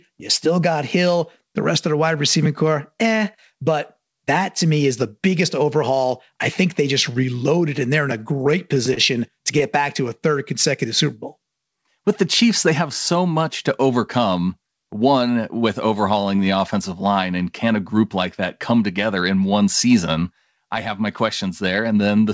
You still got Hill. The rest of the wide receiving core, eh. But that to me is the biggest overhaul. I think they just reloaded and they're in a great position to get back to a third consecutive Super Bowl. With the Chiefs, they have so much to overcome. One, with overhauling the offensive line, and can a group like that come together in one season? I have my questions there, and then the